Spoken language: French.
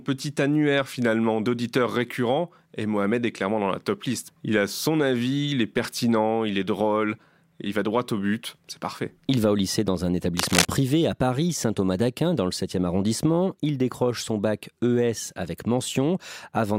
petit annuaire finalement d'auditeurs récurrents, et Mohamed est clairement dans la top liste. Il a son avis, il est pertinent, il est drôle, il va droit au but, c'est parfait. Il va au lycée dans un établissement privé à Paris, Saint-Thomas d'Aquin, dans le 7e arrondissement. Il décroche son bac ES avec mention avant